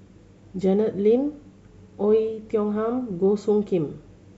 Janet Lim Oei Tiong Ham Goh Soo Khim